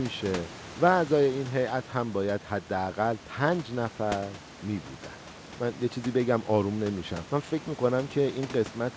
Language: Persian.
میشه و اعضای این هیئت هم باید حداقل پنج نفر می بودن. من یه چیزی بگم آروم نمیشم من فکر میکنم که این قسمت